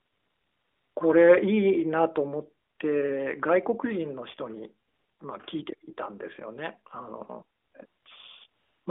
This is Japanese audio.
これいいなと思って外国人の人に、まあ、聞いてみたんですよね。あの